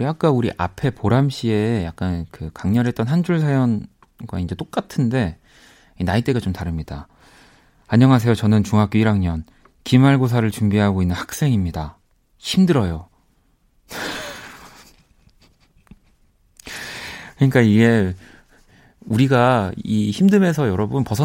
아까 우리 앞에 보람 씨의 약간 그 강렬했던 한 줄 사연과 이제 똑같은데 나이대가 좀 다릅니다. 안녕하세요. 저는 중학교 1학년 기말고사를 준비하고 있는 학생입니다. 힘들어요. 그러니까 이게 우리가 이 힘듦에서 여러분 벗어날